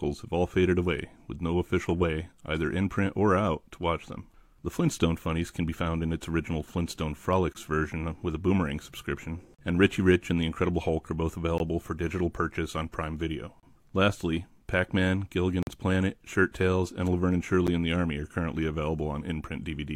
have all faded away, with no official way, either in print or out, to watch them. The Flintstone Funnies can be found in its original Flintstone Frolics version with a boomerang subscription, and Richie Rich and The Incredible Hulk are both available for digital purchase on Prime Video. Lastly, Pac Man, Gilligan's Planet, Shirt Tales, and Laverne and Shirley in the Army are currently available on in print DVDs.